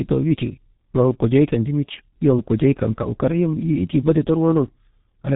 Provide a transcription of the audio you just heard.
too witi, waŋ kojee kan ti witi, wom kojee kan kaŋ kar yitii bada torŋoonun halas